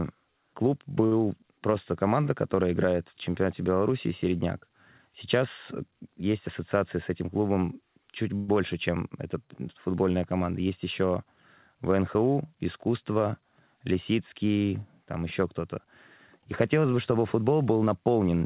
клуб был просто команда, которая играет в чемпионате Беларуси «Середняк». Сейчас э, есть ассоциации с этим клубом чуть больше, чем эта футбольная команда. Есть еще ВНХУ, искусство, Лисицкий, там еще кто-то. И хотелось бы, чтобы футбол был наполнен